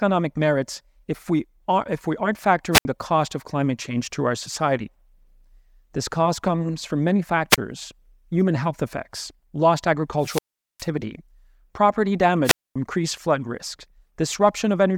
economic merits if we, are, if we aren't factoring the cost of climate change to our society. This cost comes from many factors human health effects, lost agricultural productivity, property damage increased flood risk, disruption of energy